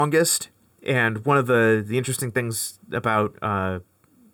strongest. And one of the, the interesting things about uh,